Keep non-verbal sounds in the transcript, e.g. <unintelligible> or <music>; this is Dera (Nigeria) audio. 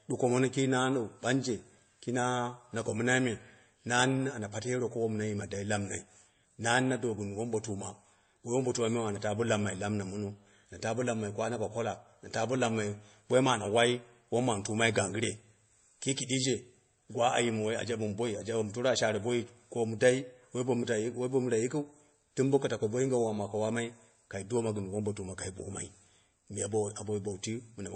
<unintelligible> Ɓangje kii na noko minai me nuni ana pate yero ko dai wom na yima lamnai nan na do gɨn wombotuma, bo wombotumai nani ana taa bo lammai da mina mono, ana ta bo lamma yi ana ko kalla, an ta bo lammai wom amu tumai gangɨre. Kii kidiije, gwa a yimu woi a jaɓɨmo toro, a share boiji kaamo dai woi bo mira yiki'u dimbo ko taku bo yinge wom aka wamai kai doma gɨn wombotuma kai ɓomai miya, bo wu tui, bo ambo